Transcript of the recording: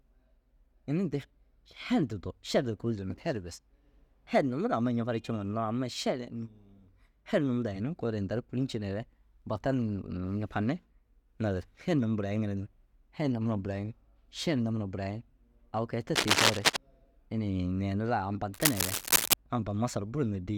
ini hundu herdu du šerdu kôoli durummi heri bes. Her num ru amai ncufarii ciŋa hinnoo amai šer ni her num daginne koore inta ru kûlincineere batan nñufanni. Nazire her num burayiŋire ni her num na burayiŋ, šer num na burayiŋ. Au koi te tiisoore inii neere zaga ampantineere ampa masal buru na dîi.